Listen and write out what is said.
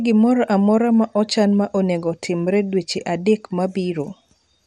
gimro amora ma ochan ma onego otimre dweche adek mabiro?